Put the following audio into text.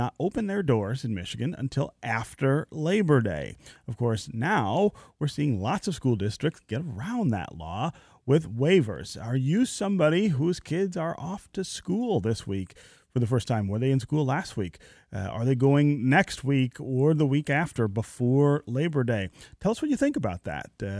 not open their doors in Michigan until after Labor Day. Of course, now we're seeing lots of school districts get around that law with waivers. Are you somebody whose kids are off to school this week? for the first time? Were they in school last week? Uh, are they going next week or the week after before Labor Day? Tell us what you think about that. Uh,